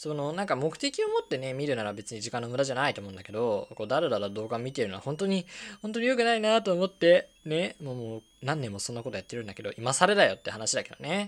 そのなんか目的を持ってね見るなら別に時間の無駄じゃないと思うんだけどこうだらだら動画見てるのは本当に本当に良くないなと思ってねもう何年もそんなことやってるんだけど今更だよって話だけどね